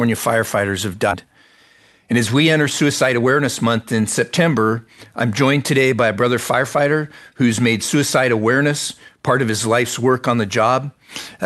firefighters have died And as we enter Suicide Awareness Month in September, I'm joined today by a brother firefighter who's made suicide awareness part of his life's work on the job.